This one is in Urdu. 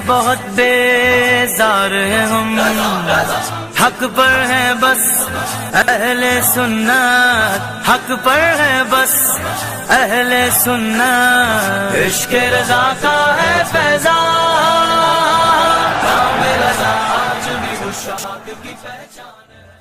بہت ہیں ہم حق پر ہے بس اہل سننا حق پر ہے بس اہل سننا رضا کا ہے